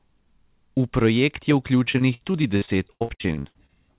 V projekt je vključenih tudi deset občin.